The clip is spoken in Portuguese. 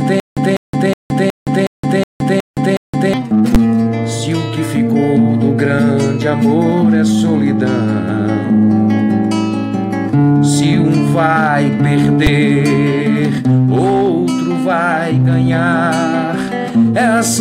Se o que ficou do grande amor é solidão, se um vai perder, outro vai ganhar. É assim